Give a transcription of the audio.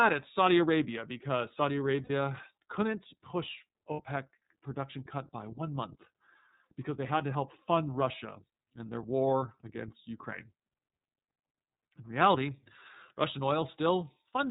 mad at Saudi Arabia because Saudi Arabia couldn't push OPEC production cut by one month because they had to help fund Russia in their war against Ukraine. In reality, Russian oil still